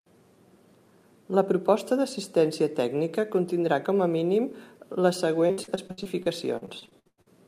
La proposta d'assistència tècnica contindrà com a mínim, les següents especificacions.